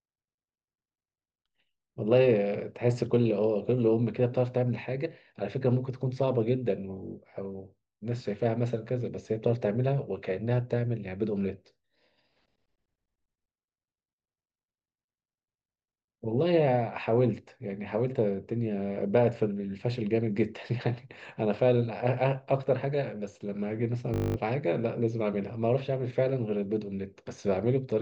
والله تحس كل اه كل ام كده بتعرف تعمل حاجه على فكره ممكن تكون صعبه جدا و... او الناس شايفاها مثلا كذا بس هي بتعرف تعملها وكانها بتعمل يعني بيض اومليت والله حاولت يعني حاولت الدنيا بقت في الفشل جامد جدا يعني انا فعلا أ- أ- اكتر حاجه بس لما اجي مثلا في حاجه لا لازم اعملها ما اعرفش اعمل فعلا غير البيض اومليت بس بعمله